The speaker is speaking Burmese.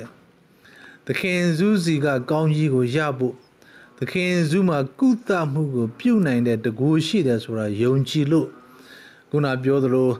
ယ်သခင်ဇူးစီကကောင်းကြီးကိုရဖို့သခင်ဇူးမှာကုသမှုကိုပြုနိုင်တဲ့တကူရှိတယ်ဆိုတာယုံကြည်လို့ခုနပြောသလို